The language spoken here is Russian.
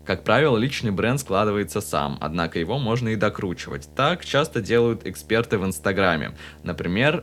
Как правило, личный бренд складывается сам, однако его можно и докручивать. Так часто делают эксперты в Инстаграме. Например,